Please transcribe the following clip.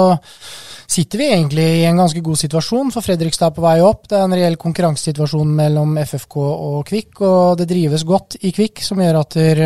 sitter vi egentlig i en ganske god situasjon, for Fredrikstad er på vei opp. Det er en reell konkurransesituasjon mellom FFK og Kvikk, og det drives godt i Kvikk, som gjør at der,